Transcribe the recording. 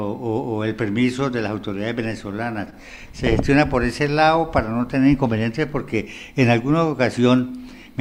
o, el permiso de las autoridades venezolanas. Se gestiona por ese lado para no tener inconvenientes porque en alguna ocasión, me